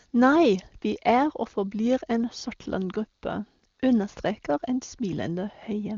Nei , vi er og forblir en Sortland-gruppe, understreker en smilende Høyem.